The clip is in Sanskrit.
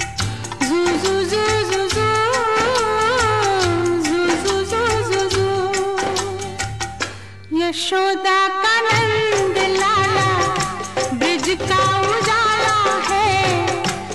यशोदा का नंद लाला ब्रिज का उजाला है